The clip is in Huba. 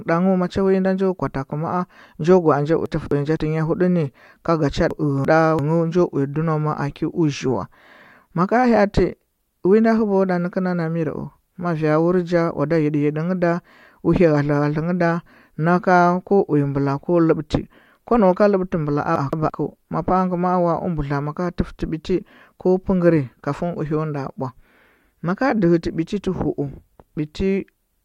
dangɚ ma cha wi na njo gwatakɚu ma, a njo gwaa nja tɚfty nya huɗu ni ka ga cha ɗa hymghɚ njo uya dunɚma a kɚ uȝhi ula maka ha. ati wi na hɚba ɗa nɚkɚ nda na nirou ma vi wun nja owada nyidiɗy iɗi ngɚ da uhe hadle hadle ngɚ da naka ko uya mbula ko libti ko nau ka libti mbula mba akɚ mapa ɚngɚ maa wa u mbudla maka tifti biti ko pigam kafin uhe nda mbwa maka jigiti biti ti hu. u biti